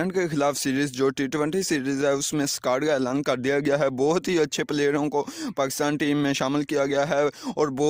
के खिलाफ सीरीज़ जो टी ट्वेंटी सीरीज़ है उसमें स्कार्ड का ऐलान कर दिया गया है बहुत ही अच्छे प्लेयरों को पाकिस्तान टीम में शामिल किया गया है और